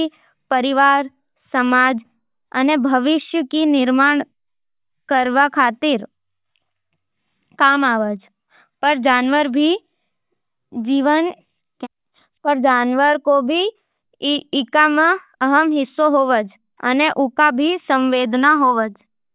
परिवार, समाज अने भविष्य रो निर्माण करबा रो काम होवज। पर जानवर भी जीवन को अहम हिस्सा होवे, अने उँका भी संवेदना होवज।